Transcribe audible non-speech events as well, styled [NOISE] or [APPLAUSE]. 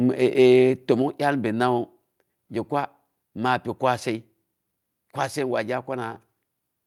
[HESITATION] təmong dyaal binnawu, gi kwa ma pi kwassai, kwassai gwa gya kwanangnga,